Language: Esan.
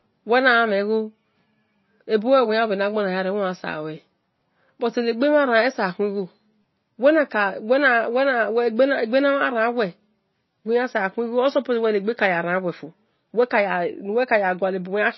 uwe nagha-ghe mhen gho egbekaranwe buti ene gha mhanran esabo khuenghi osuppose enghe kayanranweso